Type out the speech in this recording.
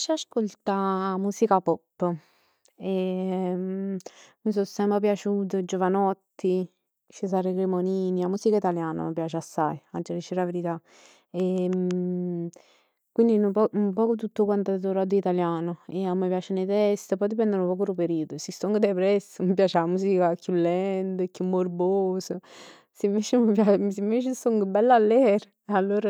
ascoltà 'a musica pop mi so semp piaciut Jovanotti, Cesare Cremoinini, 'a musica italiana m' piace assai, aggia dicere 'a verità. Quindi nu poc, un poco tutto quant i cantautori italiano, 'a me m' piaceno i testi. Poi dipende nu poc dò periodo, si stong depress m' piac 'a musica chiù lent, chiù morbos. Se invec, se invec stong bella aller, allora